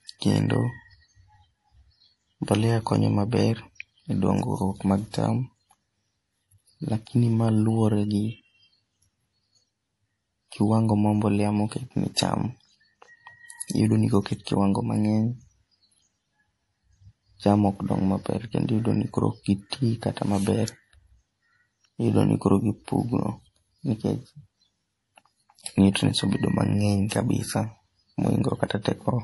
Kendo mbolea konyo maber e dongruokmag cham. Lakini ma luwore gi kiwango mar mbolea moket ne cham. Iyudo ni koket kiwango mang'eny. cham ok dong maber. Kendo iyudo ni koro ok giti kata maber. Iyudo ni koro gipugno nikech nutrients obedo mang'eny kabisa mohingo kata tekogi.